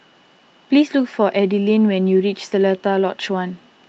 please look for Adilene when you reach Seletar Lodge one